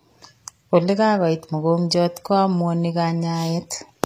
Olekakoit mokongiot koamuani kanyaet